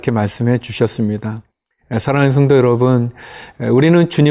말씀해 주셨습니다. 사랑하는 성도 여러분, 우리는 주님을